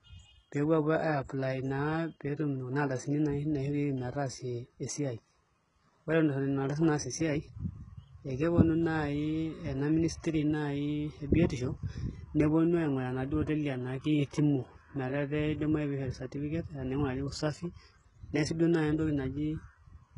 pee epuo aapuo aiapply naa pee etum kuna ardasini naishorieki metaasia esiai, ore eton itu ishori nena ardasini naasie esiai ekeponu naai ena ministry naai e biotisho neponu aing'uraa enaduo oteli enaa kietimu metaa kiidim naai pee ishori certificate ning'urari usafi neesi duo naai entoki naji